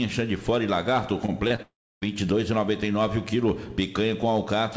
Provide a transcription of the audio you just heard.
chã de fora e lagarto completa, 22,99 o quilo. Picanha com alcatra,